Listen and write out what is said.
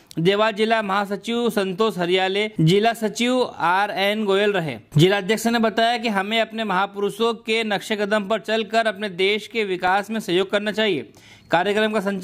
देवा जिला महासचिव संतोष हरियाले जिला सचिव आर एन गोयल रहे जिलाध्यक्ष ने बताया कि हमें अपने महापुरुषों के नक्शे कदम पर चलकर अपने देश के विकास में सहयोग करना चाहिए कार्यक्रम का